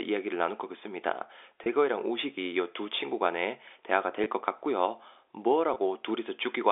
이야기를 나눌 것 같습니다. 대거이랑 우식이 이두 친구 간의 대화가 될 것 같고요. 뭐라고 둘이서 죽이고